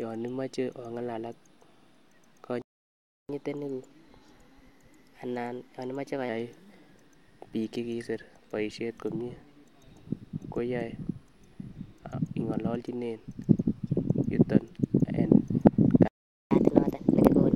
yon imoche ongalal ak konyitenik kuuk anan yon imoche koyai bik chekiisir boishet komie koyoe ingololjinen yuton en katit nekikonu